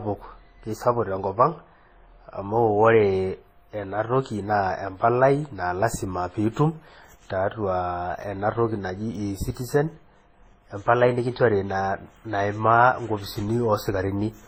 tenkopang amu ore enatoki naa empalai na lasima pee itum tiatua enatoki naji ecitizen empalai nikinchori naimaa inkopisini oosikarini,